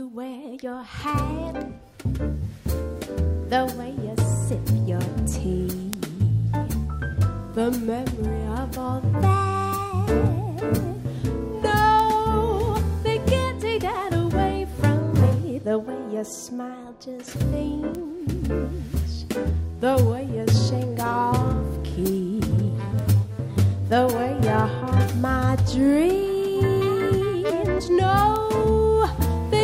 wear your hat, the way you sip your tea, the memory of all that. No, they can't take that away from me. The way your smile just beams, the way you sing off key, the way you haunt my dreams. No.